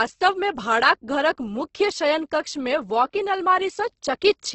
वास्तवमे भाड़ाक घरक मुख्य शयनकक्षमे वॉक इन अलमारीसँ चकित